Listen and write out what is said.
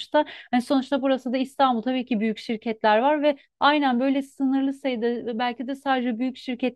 Hani sonuçta burası da İstanbul tabii ki büyük şirketler var ve aynen böyle sınırlı sayıda belki de sadece büyük şirketlerin